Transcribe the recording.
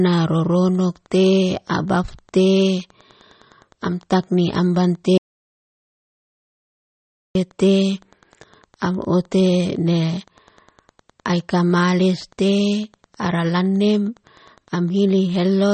roronukte abafte am takni ambante walebaulete am ote ne aikamaliste ara lanem. Am hili heloy,